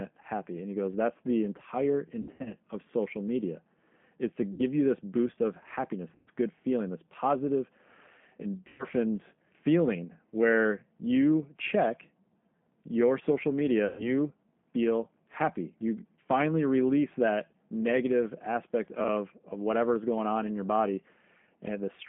happy? And he goes, that's the entire intent of social media is to give you this boost of happiness, good feeling, this positive endorphins feeling where you check your social media, you feel happy. You finally release that negative aspect of, of whatever is going on in your body and the